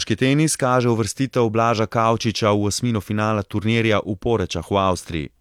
tenis, kaže uvrstitev Blaža Kavčiča v osmino finala turnirja v Porečah v Avstriji.